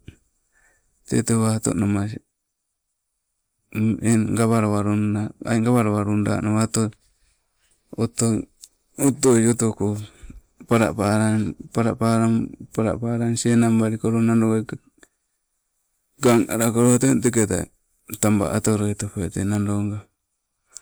tee tewato namas, gawalawalunda aii gawalawa lundanawa otoli, otoi otoi otokong, pala pala pala palanis enangbalikolo kang, alakolo teng, teketai taba otoloitope tee nandonga